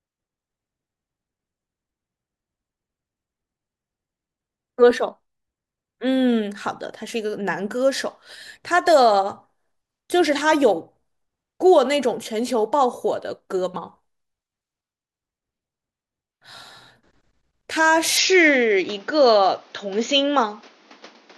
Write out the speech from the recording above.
歌手？嗯，好的，他是一个男歌手，他的就是他有过那种全球爆火的歌吗？他是一个童星吗？